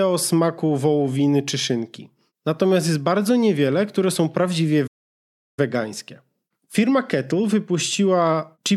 o smaku wołowiny czy szynki. Natomiast jest bardzo niewiele, które są prawdziwie wegańskie. Firma Kettle wypuściła